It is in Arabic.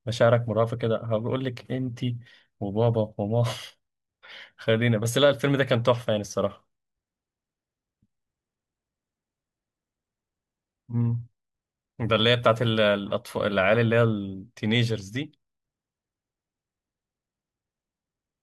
مشاعرك مرهفة كده هقول لك انت وبابا وماما خلينا بس لا الفيلم ده كان تحفة يعني الصراحة مم. ده اللي هي بتاعت ال- الأطفال العيال اللي هي التينيجرز دي